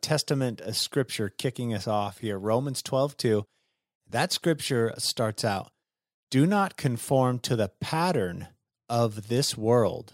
Testament uh, scripture kicking us off here. Romans 12 2. That scripture starts out Do not conform to the pattern of this world,